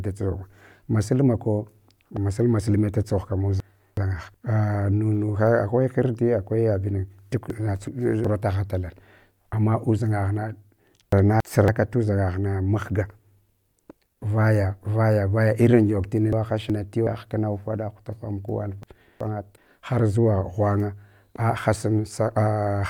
kurdatsuru, masulmakau, masulmasul me tutsoghka muʒangagha, g nunuha, akwai kirdiye akwai abinang duk na tsuhura tagha talal. Amma udʒangaghna tsurana ka tudʒangagh na mahga vaya, vaya, vaya irin ngyog tinana tiwa hasha, hkna, ufaɗa, hulafa, amkuwa alfanga harʒuwa ghwanga, a